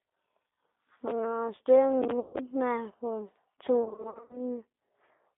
par naꞌ sdzeꞌbná lo mëg o tsuw man.